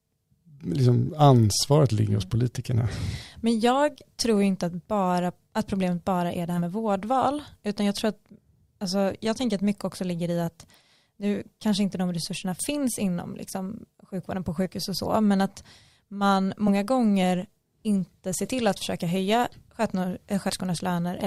liksom ansvaret ligger hos mm. politikerna. Men jag tror inte att, bara, att problemet bara är det här med vårdval. Utan jag tror att, alltså, jag tänker att mycket också ligger i att nu kanske inte de resurserna finns inom liksom, sjukvården på sjukhus och så. Men att man många gånger inte ser till att försöka höja eh, sköterskornas löner